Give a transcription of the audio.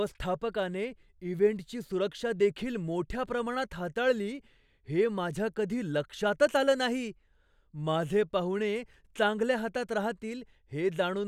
व्यवस्थापकाने इव्हेंटची सुरक्षादेखील मोठ्या प्रमाणात हाताळली हे माझ्या कधी लक्षातच आलं नाही! माझे पाहुणे चांगल्या हातात राहतील हे जाणून